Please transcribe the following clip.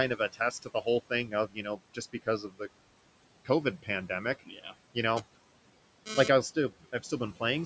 kind of attest to the whole thing of you know just because of the COVID pandemic. Yeah. You know, like I was still I've still been playing